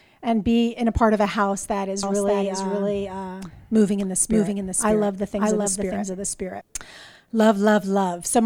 and be in a part of a house that is really uh, moving in the spirit. I love the things of the spirit. Love, love, love. So,